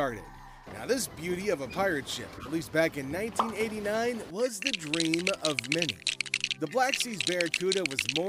started. Now, this beauty of a pirate ship, released back in 1989, was the dream of many. The Black Seas Barracuda was more